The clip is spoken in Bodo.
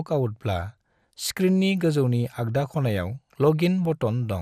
ल'ग आउटब्ला, स्क्रीननि गोजौनि आगदा खनायाव ल'गइन बटन